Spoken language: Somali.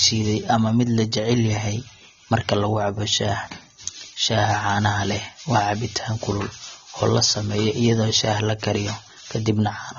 shiiday ama mid la jecel yahay marka lagu cabo shaah. Shaaha caanaha leh, waa cabitaan kulul oo la sameeyo iyadoo shaah la kariyo kadibna caano